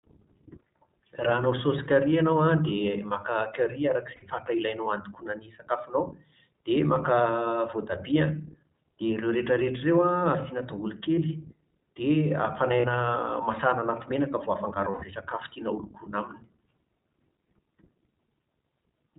Raha hanao saosy curry ianao an, dia maka curry araka izay fatra ilainao handokoana ny sakafonao. Dia maka voatabia an, dia ireo rehetrarehetra ireo an asiana tongolo kely. Dia hafanaina masahana aty menaka vao afangaro amin'izay sakafo tianao holokoina aminy.